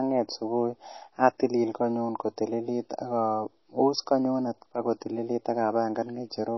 subuhi atilil konyun kotililit akaus konyun kotililit akapangan ngecherok